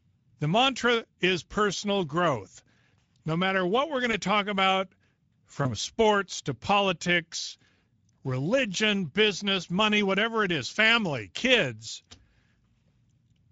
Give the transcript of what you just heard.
the mantra is personal growth. No matter what we're going to talk about, from sports to politics, religion, business, money, whatever it is, family, kids,